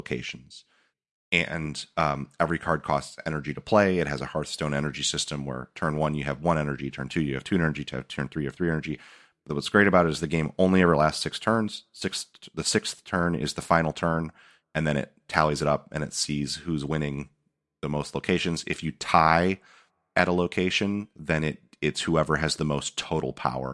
locations. And um, every card costs energy to play. It has a Hearthstone energy system where turn one, you have one energy, turn two, you have two energy, turn three, you have three energy. But what's great about it is the game only ever lasts six turns. Sixth, the sixth turn is the final turn, and then it tallies it up and it sees who's winning the most locations. If you tie at a location, then it it's whoever has the most total power.